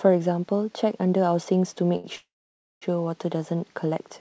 for example check under our sinks to make sure water doesn't collect